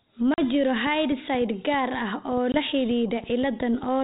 Ma jiro hidde-side gaar ah oo la xidhiidha cilladaan oo